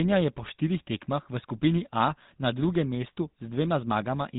je po štirih tekmah v skupini A na drugem mestu z dvema zmagama